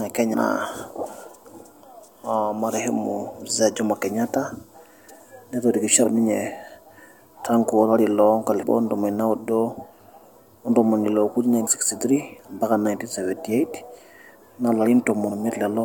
e Kenya naa [marehem Mzee Jomo Kenyatta netorikishe ninye tangu olari loonkalifuni nabo ntomoni naudo oo kuni , nineteen sixty three ompaka nineteen sventy eight naa ilarin oimiet lelo